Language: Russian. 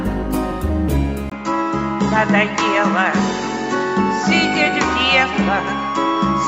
надоело Сидеть в детствах